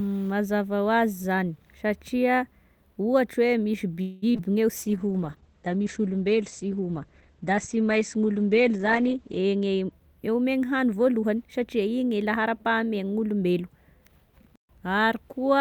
Mazava ho azy zany satria ohatry hoe misy biby gn'eo sy homa, da misy olombelo sy homa, da sy mainsy gn'olombelo zany egny e, e omegny hany voalohany, satria igne laharam-pahamehagna gn'olombelo, ary koa